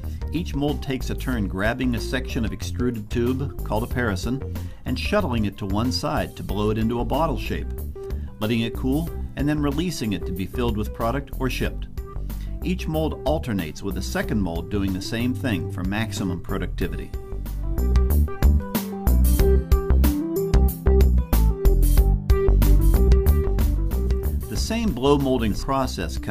Each mold takes a turn grabbing a section of extruded tube, called a parison, and shuttling it to one side to blow it into a bottle shape, letting it cool, and then releasing it to be filled with product or shipped. Each mold alternates with a second mold doing the same thing for maximum productivity. The same blow molding process can